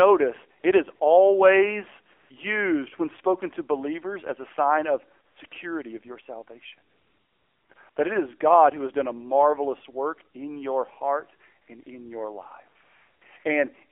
notice, it is always used when spoken to believers as a sign of security of your salvation that it is God who has done a marvelous work in your heart and in your life. And